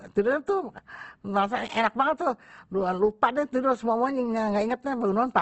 tidur tuh merasa enak banget tuh udah lupa deh semua muanye engga inget bangun bangun